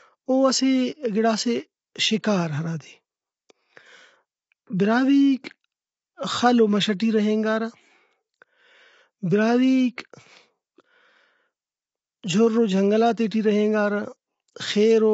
او اسہ گڑاسے شکار ہرادے براہوئیک خل ؤ مش ٹی رہینگارہ براہوئیک جُھر ؤ جنگلاتے ٹی رہینگارہ خیر